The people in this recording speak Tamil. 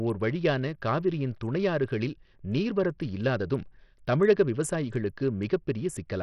ஓர் வழியான காவிாியின் துணையாறுகளில் நீா்வரத்து இல்லாததும் தமிழக விவசாயிகளுக்கு மிகப்பாிய